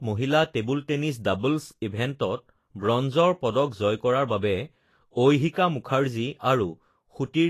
মহিলা table tennis doubles ইভেণ্টত ব্ৰঞ্জৰ পদক জয় কৰাৰ বাবে ঐহিকা মুখাৰ্জী আৰু সুতীৰ্থা